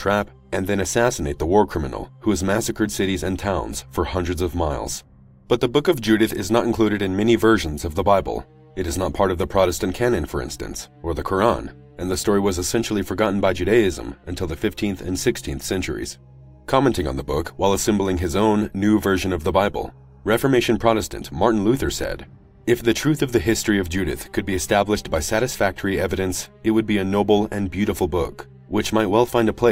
entrap and then assassinate the war criminal who has massacred cities and towns for hundreds of miles. But the Book of Judith is not included in many versions of the Bible, it is not part of the Protestant canon, for instance, or the Quran, and the story was essentially forgotten by Judaism until the 15th and 16th centuries. Commenting on the book while assembling his own new version of the Bible, Reformation Protestant Martin Luther said, If the truth of the history of Judith could be established by satisfactory evidence, it would be a noble and beautiful book, which might well find a place